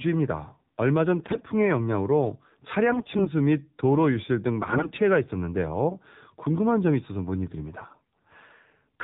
경주입니다. 얼마 전 태풍의 영향으로 차량 침수 및 도로 유실 등 많은 피해가 있었는데요. 궁금한 점이 있어서 문의드립니다.